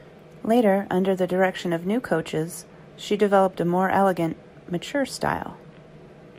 Later, under the direction of new coaches, she developed a more elegant, mature style.